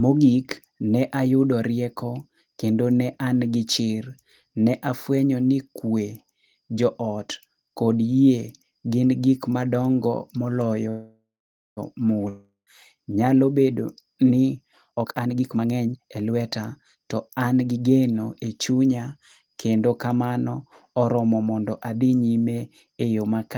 Mogik, ne ayudo rieko, kendo ne an gi chir. Ne afwenyo ni kwe, joot, kod yie gin gik madongo moloyo mula. Nyalo bedo ni ok an gi gik mang'eny e lweta, to an gi geno e chunya kendo kamano oromo mondo adhi nyime e yo